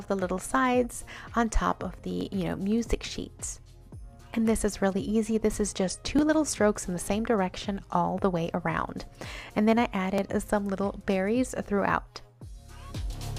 the little sides on top of the, you know, music sheets. And this is really easy. This is just two little strokes in the same direction all the way around. And then I added some little berries throughout.